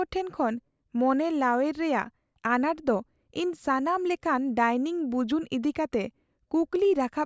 ᱠᱚᱴᱷᱮᱱ ᱠᱷᱚᱱ ᱢᱚᱱᱮᱞᱟᱣᱮᱭ ᱨᱮᱭᱟᱜ ᱟᱱᱟᱴ ᱫᱚ ᱤᱧ ᱥᱟᱱᱟᱢ ᱞᱮᱠᱟᱱ ᱰᱟᱭᱱᱤᱝ ᱵᱩᱡᱩᱱ ᱤᱫᱤᱠᱟᱛᱮ ᱠᱩᱠᱞᱤᱭ ᱨᱟᱠᱟᱵ